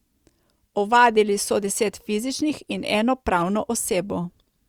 Ovadili so deset fizičnih in eno pravno osebo.